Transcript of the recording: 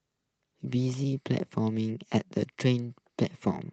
busy platforming at train platforms